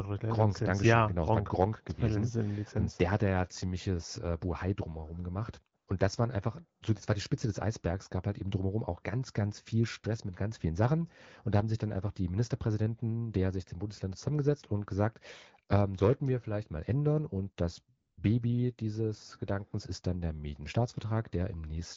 Gronk, Dankeschön, ja, genau, Gronk, war Gronk gewesen. Und der hat ja ziemliches äh, Buhai drumherum gemacht. Und das waren einfach, so das war die Spitze des Eisbergs, gab halt eben drumherum auch ganz, ganz viel Stress mit ganz vielen Sachen. Und da haben sich dann einfach die Ministerpräsidenten der 16 Bundesländer zusammengesetzt und gesagt, ähm, sollten wir vielleicht mal ändern und das Baby dieses Gedankens ist dann der Medienstaatsvertrag, der im nächsten